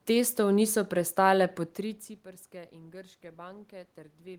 Testov niso prestale po tri ciprske in grške banke ter dve